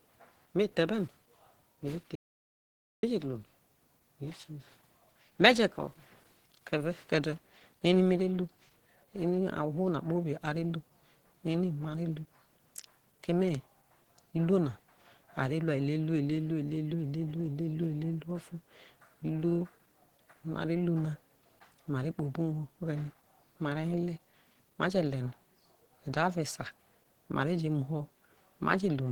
no me re the meje ko no me re kede ere me re kede ere me re lu ere asho na kpobi are lu eri ma re hu ke ihuo na a re lua eluoeluo eluo eluo elu mare lu na ma re kpo obu uwo ma re ye le ma je lr no ede aro esa mare je muho maje luno